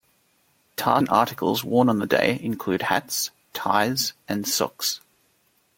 Tartan articles worn on the day include hats, ties and socks.